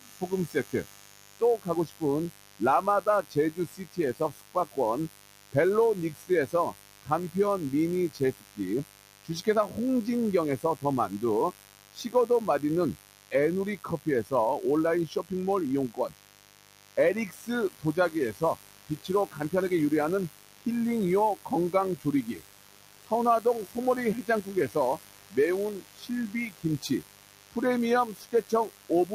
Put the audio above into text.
소금 세트, 또 가고 싶은 라마다 제주시티에서 숙박권, 벨로닉스에서 간편 미니 제습기, 주식회사 홍진경에서 더 만두, 식어도 맛있는 에누리 커피에서 온라인 쇼핑몰 이용권, 에릭스 도자기에서 빛으로 간편하게 요리하는 힐링요 건강조리기, 선화동 소머리 해장국에서 매운 실비 김치, 프리미엄 수제청 오브